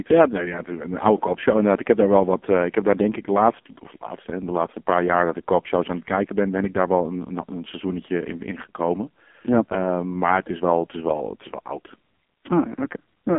Ja, nee, ja een oude koopshow inderdaad. Ik heb daar wel wat... Eh, ik heb daar denk ik laatst, of laatst, hè, de laatste paar jaar dat ik koopshows aan het kijken ben, ben ik daar wel een, een, seizoenetje in, gekomen. Ja. Ehm, maar het is, wel, het, is wel, het is wel oud. Ah, oké. Ja,